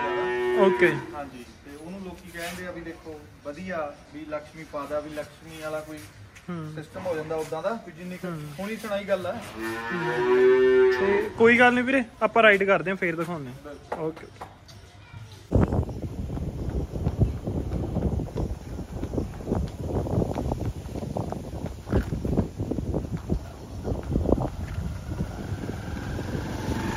ਜਾਂਦਾ ਓਕੇ ਹਾਂਜੀ ਤੇ ਉਹਨੂੰ ਲੋਕੀ ਕਹਿੰਦੇ ਆ ਵੀ ਦੇਖੋ ਵਧੀਆ ਵੀ ਲక్ష్ਮੀ ਪਦ ਆ ਵੀ ਲక్ష్ਮੀ ਵਾਲਾ ਕੋਈ ਸਿਸਟਮ ਹੋ ਜਾਂਦਾ ਉਦਾਂ ਦਾ ਵੀ ਜਿੰਨੀ ਹੁਣੀ ਸੁਣਾਈ ਗੱਲ ਆ ਕੋਈ ਗੱਲ ਨਹੀਂ ਵੀਰੇ ਆਪਾਂ ਰਾਈਡ ਕਰਦੇ ਆ ਫੇਰ ਦਿਖਾਉਂਦੇ ਓਕੇ